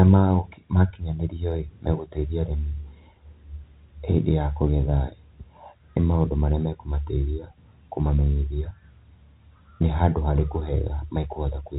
makinyanĩrio ĩ, megũteithia arĩmi hĩndĩ ya kũgetha ĩ, nĩ maũndũ marĩa makũmateithia kũmamenyithia nĩ handũ harĩkũ hega mekũhota